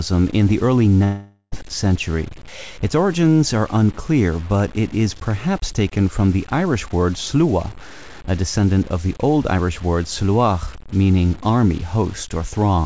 in the early 19th century. Its origins are unclear, but it is perhaps taken from the Irish word slua, a descendant of the Old Irish word slúag, meaning army, host, or throng.